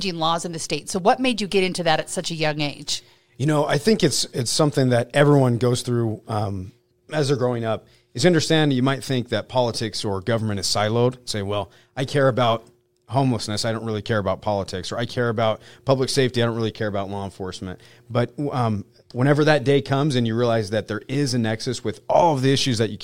laws in the state. So, what made you get into that at such a young age? You know, I think it's it's something that everyone goes through um, as they're growing up is understand you might think that politics or government is siloed. Say, well, I care about homelessness. I don't really care about politics, or I care about public safety. I don't really care about law enforcement. But um, whenever that day comes and you realize that there is a nexus with all of the issues that you